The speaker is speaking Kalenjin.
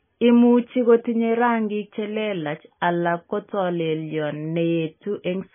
Imuche kotinye rangik chelelach alako tolelyon neyeetu eng'